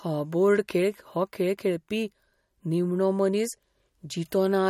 हो बोर्ड खेळ हो खेळ खेळपी निमणो मनीस जितो ना